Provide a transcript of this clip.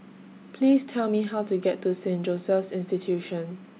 Please Tell Me How to get to Saint Joseph's Institution